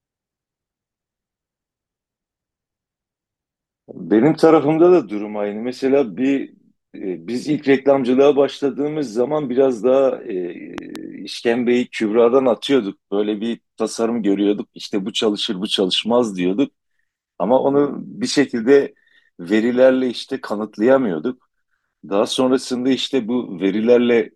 Benim tarafımda da durum aynı. Mesela bir e, biz ilk reklamcılığa başladığımız zaman biraz daha e, işkembeyi kübradan atıyorduk. Böyle bir tasarım görüyorduk. İşte bu çalışır, bu çalışmaz diyorduk. Ama onu bir şekilde verilerle işte kanıtlayamıyorduk. Daha sonrasında işte bu verilerle